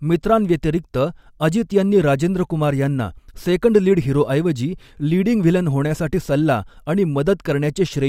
मित्रांव्यतिरिक्त, अजित यांनी राजेंद्र कुमार यांना second lead हिरोऐवजी लीडिंग व्हिलन होण्यासाठी सल्ला आणि मदत करण्याचे श्रेय